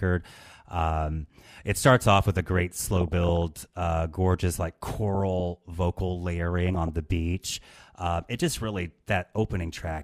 record. Um, it starts off with a great slow build, uh, gorgeous like choral vocal layering on the beach. Uh, it just really that opening track